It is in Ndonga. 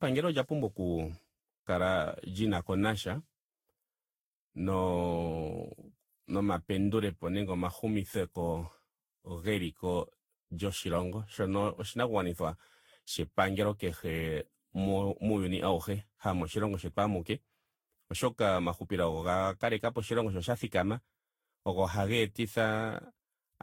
epangelo olya pumbwa oku kala linako nasha noo- nomapendulepo nenge omahumitheko geliko lyoshilongo. Shono oshinakugwanithwa shepangelo kehe mo- muuyuni auhe. Hamoshilongo shetu amuke oshoka omahupilo ogo ga kalekapo oshilongo sho sha thikama. ogo haga etitha